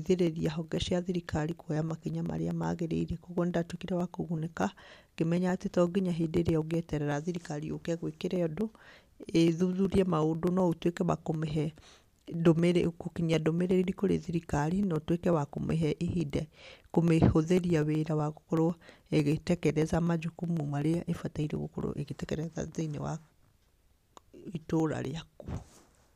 honge cia thirikari kuoya makinya marĩa magĩrĩire, kuoguo nĩndatuĩkire wa kũgunĩka ngĩmenya atĩ to nginya hĩndĩ ĩrĩa ũngĩeterera thirikari yũke ĩgwĩkĩre ũndũ, ĩthuhurie maũndũ no ũtuĩke wa kũmĩhe ndũmĩrĩri gũkinyia ndũmĩrĩri kũrĩ thirikari na ũtuĩke wa kũmĩhe ihinda kũmĩhũthĩria wĩra wa gũkorwo ĩgĩ tekeleza majukumu marĩa ĩbataire gũkorwo ĩgĩ tekeleza thĩiniĩ wa itũra rĩaku.